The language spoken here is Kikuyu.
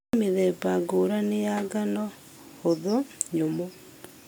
Kwĩmĩthemba ngũrani ya ngano, hũthũ , nyũmũ